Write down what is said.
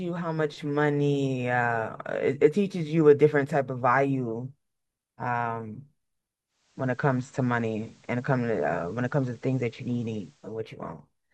you how much money, uh, it, it teaches you a different type of value, um, when it comes to money and it comes to, uh, when it comes to things that you need and what you want.